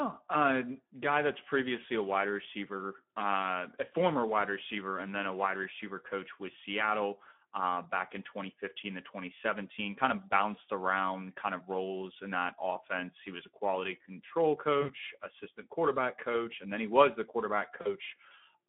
uh, guy that's previously a wide receiver, uh, a former wide receiver, and then a wide receiver coach with Seattle uh, back in 2015 to 2017. Kind of bounced around, kind of roles in that offense. He was a quality control coach, assistant quarterback coach, and then he was the quarterback coach